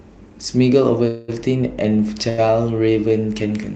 Smiggle Ovaltine and Fjallraven Kanken